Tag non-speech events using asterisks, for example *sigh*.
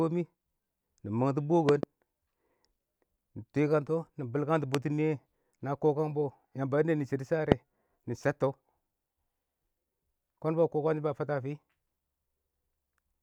*unintelligible* nɪ mang bɔkɔn nɪ tɪkar tɔ, nɪ bɪlkɪkantɔ bʊtʊn nɪyɛ, na kɔkang bɔ, Yamba dɪ nɛɛn nɪ shɪdɔ share, ni shatau kɔn ba kɔkang ba fatɔ a fɪ,